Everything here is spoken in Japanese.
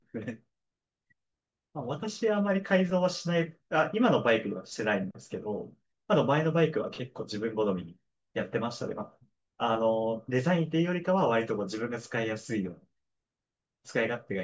のね。まあ、私はあまり改造はしない、あ、今のバイクはしてないんですけど、あの前のバイクは結構自分好みにやってましたね。まあ、あの、デザインっていうよりかは割とこう自分が使いやすいように、使い勝手が